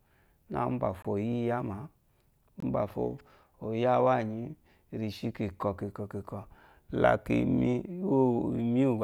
mbafo oyiyama mbafo oya awanyi mbafo mirishi kikɔkikɔ like imi uwu